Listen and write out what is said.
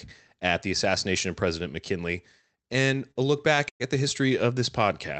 at the assassination of President McKinley and a look back at the history of this podcast.